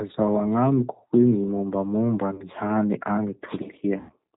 Lazao agnamiko hoe gny mombamomba gny hany agny Torkia?